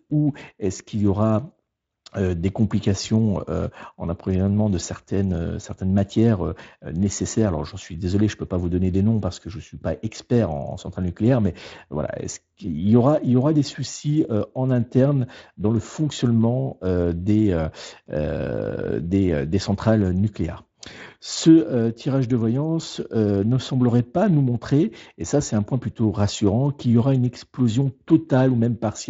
ou est-ce qu'il y aura euh, des complications euh, en approvisionnement de certaines, euh, certaines matières nécessaires. Alors j'en suis désolé, je ne peux pas vous donner des noms parce que je ne suis pas expert en, centrales centrale nucléaire, mais voilà, il y aura, il y aura des soucis en interne dans le fonctionnement des, des centrales nucléaires ce euh, tirage de voyance euh, ne semblerait pas nous montrer, et ça c'est un point plutôt rassurant, qu'il y aura une explosion totale ou même partielle